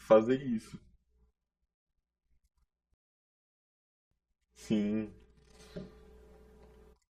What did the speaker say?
fazer isso. Sim,